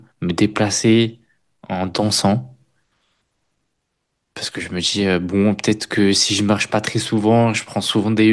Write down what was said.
me déplacer en dansant. Parce que je me dis, euh, bon, peut-être que si je marche pas très souvent, je prends souvent des